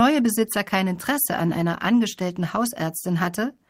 neue Besitzer kein Interesse an einer angestellten Hausärztin hatte,